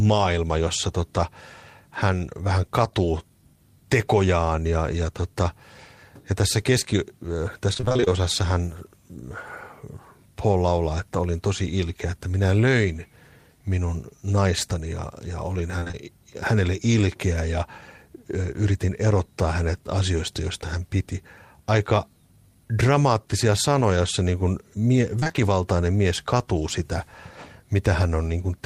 maailma, jossa tota, hän vähän katuu tekojaan ja, ja, tota, ja tässä, keski, tässä väliosassa hän Paul laulaa, että olin tosi ilkeä, että minä löin minun naistani ja, ja olin häne, hänelle ilkeä ja, yritin erottaa hänet asioista, joista hän piti. Aika dramaattisia sanoja, jossa niin kuin mie, väkivaltainen mies katuu sitä, mitä hän on niin kuin